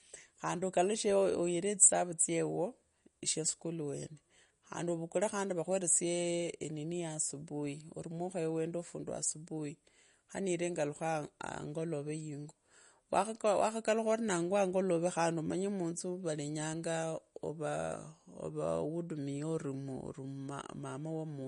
khondi ukalushe wire tsivavii tsye wuuo sheskulu wane khandi avukule khandi vakhweresyee enini yeye sibui ari mwakhaya wende ofundi asubuhi khanire engalukhe angolove yiingo, wakhakalukha ori ori nangwa angolowe, khandi amanye munzu valenyaangaa ava, ovaa avaudumie ori mu mama wa